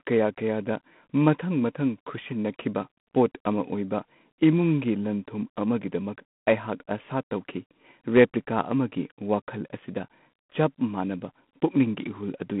ꯀꯌꯥ-ꯀꯌꯥꯗ ꯃꯊꯪ-ꯃꯊꯪ ꯈꯨꯠꯁꯤꯟꯅꯈꯤꯕ ꯄꯣꯠ ꯑꯃ ꯑꯣꯏꯕ, ꯏꯃꯨꯡꯒꯤ ꯂꯟ-ꯊꯨꯝ ꯑꯃꯒꯤꯗꯃꯛ ꯑꯩꯍꯥꯛ ꯑꯁꯥ ꯇꯧꯈꯤ꯫ ꯔꯦꯄ꯭ꯂꯤꯀꯥ ꯑꯃꯒꯤ ꯋꯥꯈꯜ ꯑꯁꯤꯗ ꯆꯞ ꯃꯥꯟꯅꯕ ꯄꯨꯛꯅꯤꯡꯒꯤ ꯏꯍꯨꯜ ꯑꯗꯨ